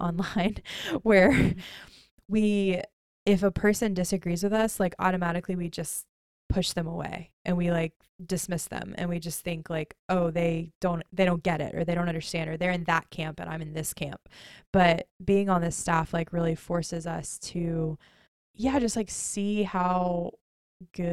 online where mm. we if a person disagrees with us like automatically we just push them away and we like dismiss them and we just think like oh they don't they don't get it or they don't understand or they're in that camp and I'm in this camp but being on this staff like really forces us to yeah just like see how